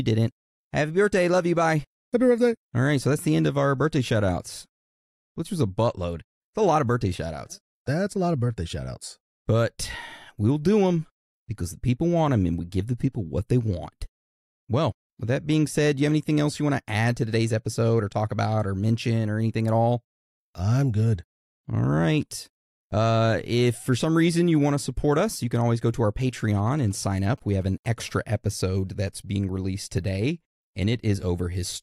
didn't. Happy birthday. Love you. Bye. Happy birthday. All right. So that's the end of our birthday shoutouts, which was a buttload. It's a lot of birthday shoutouts. That's a lot of birthday shoutouts. But we'll do them because the people want them and we give the people what they want. Well, with that being said, do you have anything else you want to add to today's episode or talk about or mention or anything at all? I'm good. All right. Uh, if for some reason you want to support us, you can always go to our Patreon and sign up. We have an extra episode that's being released today, and it is over